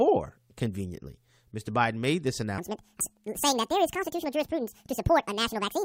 before. Conveniently, Mr. Biden made this announcement, saying that there is constitutional jurisprudence to support a national vaccine